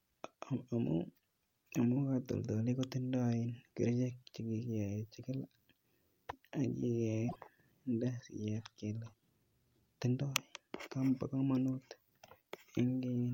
Amu amu katoldoleiwek kotindoi um kerichek chekikechikil akikende siyet kele tindoi komonut eng